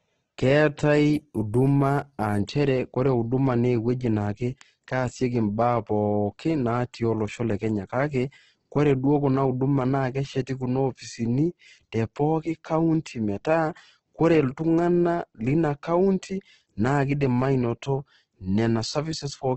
keetae huduma aa nchere ore huduma naa ewueji naa keesieki baa pookin natii olosho le kenya. kake, ore duo huduma naa kesheti kuna opisini te pooki county meeta ore iltungana leina county naa kidim aanoto nena services pookin